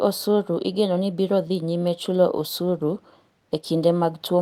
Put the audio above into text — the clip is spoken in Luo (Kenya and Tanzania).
osuru igeno ni biro dhi nyime chulo osuru e kinde mag tuo